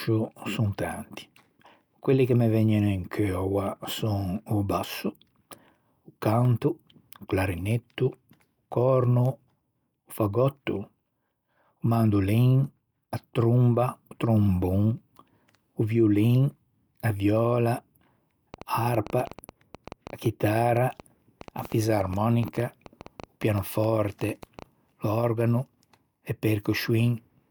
son tanti. Quelli che me vëgnan in cheu oua son: o basso, o canto, o clarinetto, còrno, fagòtto, mandolin, a tromba, o trombon, o violin, a viöla, a arpa, a chitara, a fisarmònica, o pianofòrte, òrgano, e percuscioin.